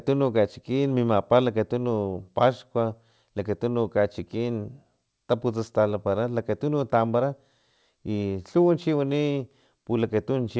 lakatununk kachikin mimapa lakatununk paxkua lakatunu kachikin taputsastalapara lakatununk tampara i lhuw chiwani pulakatunuk